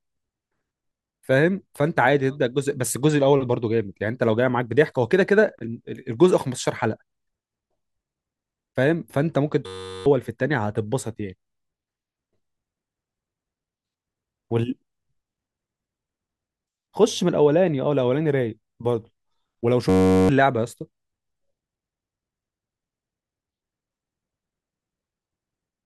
فاهم فانت عادي تبدا الجزء بس الجزء الاول برضو جامد يعني انت لو جاي معاك بضحك هو كده كده ال- ال- الجزء 15 حلقه فاهم فانت ممكن الاول في التاني هتتبسط يعني وال... خش من الاولاني اه الاولاني رايق برضو ولو شفت اللعبه يا اسطى